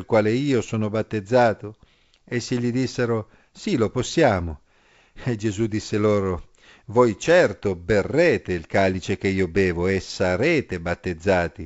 quale io sono battezzato? Essi gli dissero, sì, lo possiamo. E Gesù disse loro, voi certo berrete il calice che io bevo e sarete battezzati